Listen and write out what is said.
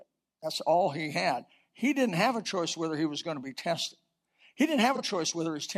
it. That's all he had. He didn't have a choice whether he was going to be tested. He didn't have a choice whether his